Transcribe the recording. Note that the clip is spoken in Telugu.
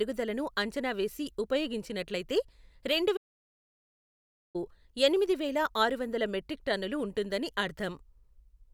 పెరుగుదలను అంచనా వేసి ఉపయోగించినట్లయితే, రెండువేల ఎనిమిది వేల ఆరు వందలు మెట్రిక్ టన్నులు ఉంటుందని అర్ధం.